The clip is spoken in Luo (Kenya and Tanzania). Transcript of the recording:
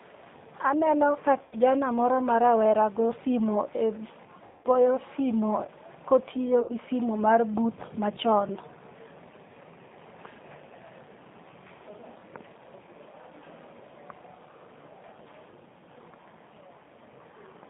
Aneno ka kijana moro ma rawera goyo simu e, go simu kotiyo gi simu mar booth machon .